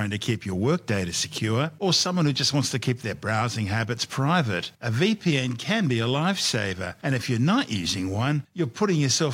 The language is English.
to keep your work data secure or someone who just wants to keep their browsing habits private, a VPN can be a lifesaver, and if you're not using one, you're putting yourself